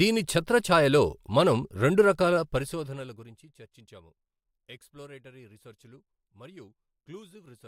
దీని ఛత్రఛాయలో మనం రెండు రకాల పరిశోధనల గురించి చర్చించాము ఎక్స్ ప్లోరేటరీ రీసెర్చ్ లు మరియు క్లూజివ్